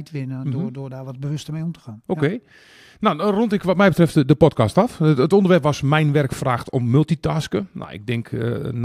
winnen door, mhm. door daar wat bewuster mee om te gaan. Oké. Nou, dan rond ik wat mij betreft de, podcast af. Het, het, onderwerp was Mijn werk vraagt om multitasken. Nou, ik denk eh, na